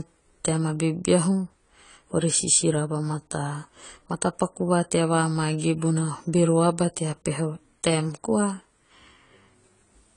taem vai a bebeahu. ore sisira vamataa. Matapaku va tea vamage bona bero aba tea peha taem koa.